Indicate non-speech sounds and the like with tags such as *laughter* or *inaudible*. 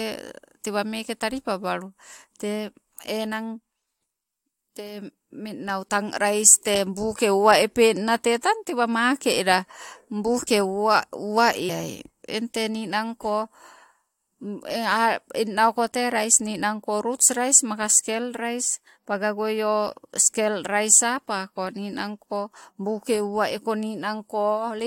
tewameke talipabalu tee nii te tewameke talipabalu tee enang tee mmennau tee rais buu ke uwa epenna tetang tewa make ella buuke uwa eaii. Eng te ninangko, *hesitation* eng te rais ruts rais appako ninangko buuke uwa eko ninangko